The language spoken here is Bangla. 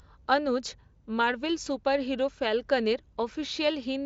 অনুজ, মার্ভেল সুপারহিরো ফ্যালকনের অফিসিয়াল হিন্দি